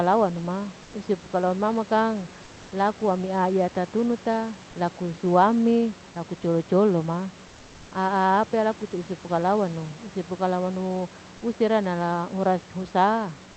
pukalaunu ma, use pukalaunuma ma, kang laku ame ai iya tatunu ta laku suami, laku colo-colo ma, a'a pea laku tehus sepukalawanu, sepukalawanu husra nala horas husa,